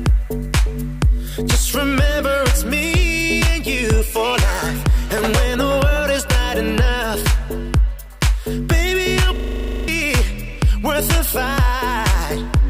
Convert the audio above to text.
And when the world is not enough, baby, are we worth the fight?